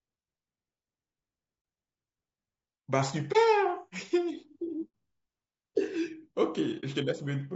Bah super! Ok, je te laisse me